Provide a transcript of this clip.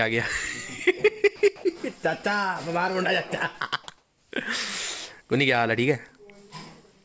आ गया चाचा बीमार बंदा चाचा गुनी क्या हाल है ठीक है